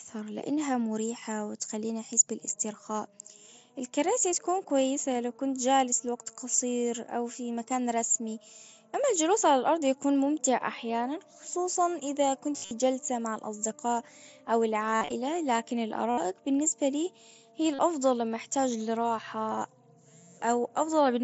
أكثر لانها مريحة وتخليني أحس بالاسترخاء. الكراسي تكون كويسة لو كنت جالس لوقت قصير او في مكان رسمي. اما الجلوس على الارض يكون ممتع احيانًا. خصوصا اذا كنت في جلسة مع الاصدقاء. او العائلة لكن الارائك بالنسبة لي هي الافضل لما احتاج لراحة او افظل